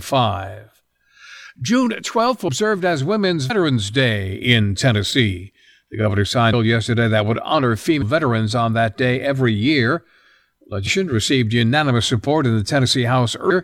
June 12th will observed as Women's Veterans Day in Tennessee. The governor signed bill yesterday that would honor female veterans on that day every year. Legislation received unanimous support in the Tennessee House earlier year.